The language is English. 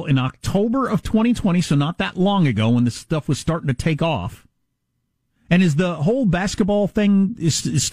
in October of 2020, so not that long ago when this stuff was starting to take off. And is the whole basketball thing is, is still